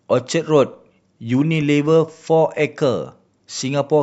Orchard Road Unilever Four Acre Singapore